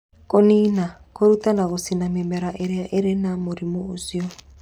Kũniina: kũruta na kũcina mĩmera ĩrĩa ĩrĩ na mũrimũ ũcio